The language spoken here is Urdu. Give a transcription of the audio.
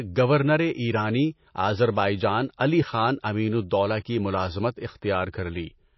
گورنر اِیرانی آذربائیجان علی خان امین الدولہ کی ملازمت اِختیار کر لی۔